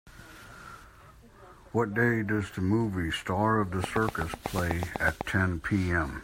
what day does the movie Star of the Circus play at ten PM